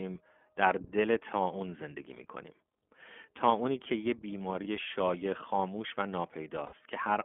در دل تا اون زندگی تا اونی که یه بیماری شایع خاموش و ناپیداست که هر